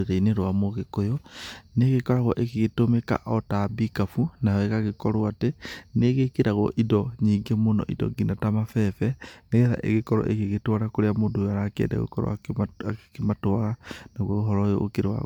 rũrũrĩi-inĩ rwa mũgĩkũyũ, nĩ ĩgĩkoragwo igĩgĩtũmĩka ota pickup . Nayo ĩgagĩkorwo atĩ nĩ ĩgĩkĩragwo indo nyingĩ mũno indo nginya ta mabebe, nĩ getha igĩkorwo igĩgĩtwara kũrĩa mũndũ ũyũ arakĩenda gũkorwa agĩkĩmatwara. Naguo ũhoro ũyũ ũkĩrĩ wa